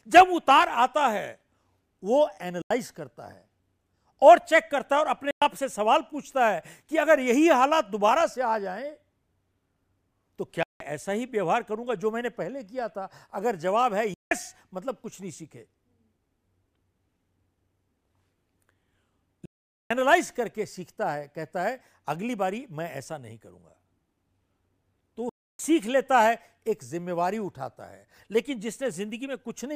जब उतार आता है वो एनालाइज करता है और चेक करता है और अपने आप से सवाल पूछता है कि अगर यही हालात दोबारा से आ जाएं तो क्या ऐसा ही व्यवहार करूंगा जो मैंने पहले किया था अगर जवाब है यस मतलब कुछ नहीं सीखे एनालाइज करके सीखता है कहता है अगली बारी मैं ऐसा नहीं करूंगा तो सीख लेता है एक जिम्मेवारी उठाता है लेकिन जिसने जिंदगी में कुछ नहीं